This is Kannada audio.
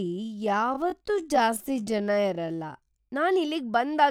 ಯಾವತ್ತೂ ಜಾಸ್ತಿ ಜನ ಇರಲ್ಲ.. ನಾನ್ ಇಲ್ಲಿಗ್ ಬಂದಾಗ್ಲೆಲ್ಲ